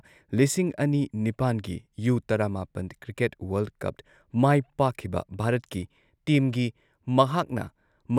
ꯂꯤꯁꯤꯡ ꯑꯅꯤ ꯅꯤꯄꯥꯟꯒꯤ ꯌꯨ ꯇꯔꯥꯃꯥꯄꯟ ꯀ꯭ꯔꯤꯀꯦꯠ ꯋꯥꯔꯜꯗ ꯀꯞ ꯃꯥꯏ ꯄꯥꯛꯈꯤꯕ ꯚꯥꯔꯠꯀꯤ ꯇꯤꯝꯒꯤ ꯃꯍꯥꯛꯅ